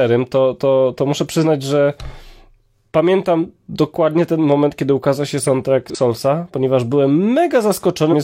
szczerym, to, to, to muszę przyznać, że pamiętam dokładnie ten moment, kiedy ukazał się soundtrack Soulsa, ponieważ byłem mega zaskoczony,